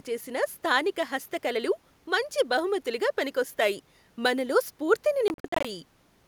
చేసిన స్థానిక హస్తకళలు మంచి బహుమతులుగా పనికొస్తాయి, మనలో స్ఫూర్తిని నింపుతాయి.